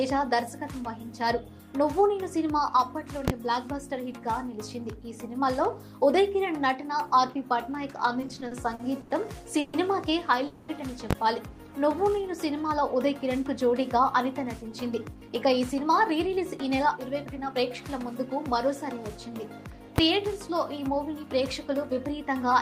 తేజ దర్శకత్వం వహించారు నువ్వు నేను సినిమా అప్పట్లోనే బ్లాక్ బస్టర్ హిట్ గా నిలిచింది ఈ సినిమాలో ఉదయ్ కిరణ్ నటన ఆర్పి పట్నాయక్ అందించిన సంగీతం సినిమాకే హైలైట్ అని చెప్పాలి నువ్వు నేను సినిమాలో ఉదయ్ కిరణ్ కు జోడీగా అనిత నటించింది ఇక ఈ సినిమా రీ రిలీజ్ ఈ నెల ఇరవై ఒకటిన ప్రేక్షకుల ముందుకు మరోసారి వచ్చింది థియేటర్స్ లో ఈ మూవీని ప్రేక్షకులు విపరీతంగా